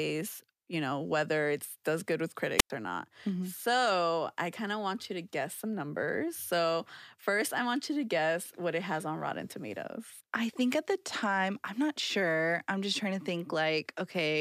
base you know, whether it does good with critics or not. Mm-hmm. So I kind of want you to guess some numbers. So, first, I want you to guess what it has on Rotten Tomatoes. I think at the time, I'm not sure. I'm just trying to think like, okay,